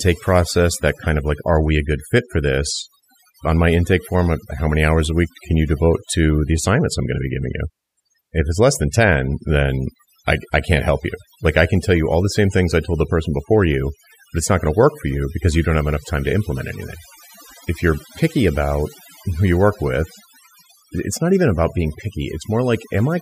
process that kind of like are we a good fit for this on my intake form uh, how many hours a week can you devote to the assignments I'm going to be giving you? If it's less than 10, then I, I can't help you. Like I can tell you all the same things I told the person before you, but it's not going to work for you because you don't have enough time to implement anything. If you're picky about who you work with, it's not even about being picky. It's more like, am I